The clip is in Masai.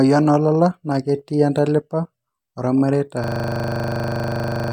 emoyian oolala naa ketii entalipa ormareita